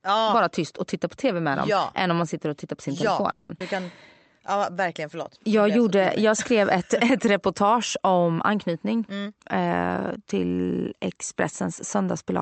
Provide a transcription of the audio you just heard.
ja. bara tyst och tittar på tv med dem, ja. än om man sitter och tittar på sin telefon. Du kan... Ja, verkligen, förlåt. Jag, gjorde, jag skrev ett, ett reportage om anknytning mm. eh, till Expressens söndagsbilaga,